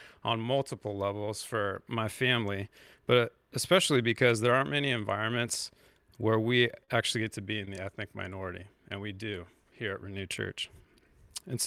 on multiple levels for my family, but uh, especially because there aren't many environments where we actually get to be in the ethnic minority, and we do here at Renew Church. And